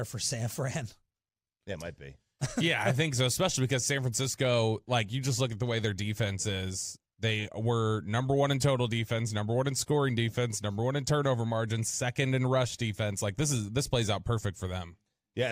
for San Fran? Yeah, it might be. yeah, I think so, especially because San Francisco, like you just look at the way their defense is. They were number one in total defense, number one in scoring defense, number one in turnover margin, second in rush defense. Like this is this plays out perfect for them. Yeah, and